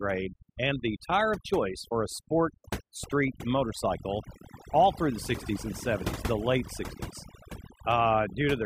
upgrade and the tire of choice for a sport street motorcycle all through the 60s and 70s, the late 60s, uh, due to their